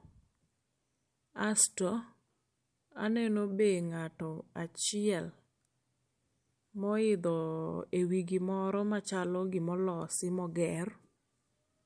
asto be aneno ngat achiel mo oidho e wi gi moro ma chalo gi ma olosi ma oger